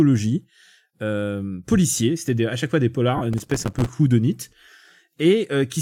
d'anthologie euh, policiers, c'était à chaque fois des polars, une espèce un peu houdonite, et euh, qui